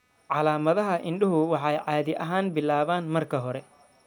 Calaamadaha indhuhu waxay caadi ahaan bilaabaan marka hore.